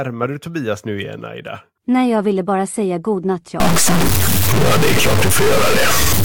härmar du Tobias nu igen, Aida? Nej, jag ville bara säga god natt jag också. Ja, det är klart du får göra det.